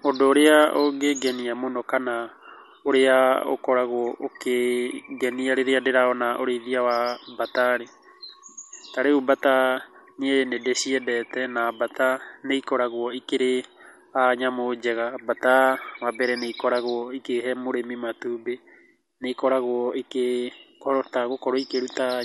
Ũndũ ũrĩa ũngĩngenia mũno kana ũrĩa ũkoragwo ũkĩngenia rĩrĩa ndĩrona ũrĩithia wa bata rĩ, tarĩu bata niĩ nĩndĩciendete na bata nĩikoragwo ikĩrĩ nyamũ njega, bata wambere nĩikoragwo ikĩhe mũrĩmi matumbĩ, nĩikoragwo ikĩhota gũkorwo ikĩruta